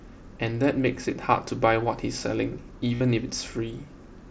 and that makes it hard to buy what he's selling even if it's free